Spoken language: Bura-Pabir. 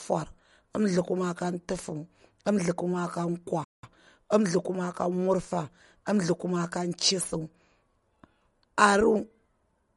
fwar, umthukumari ka tufu, umthukumari ka kwa, umthukumari ka murfa, umthukumari ka chisu, umthukumari ka